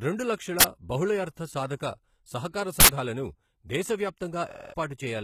రెండు లక్షల బాహుళయర్థసాధక సహకార సంఘాలను దేశ వ్యాప్తంగా ఏర్పాటు చేయాలని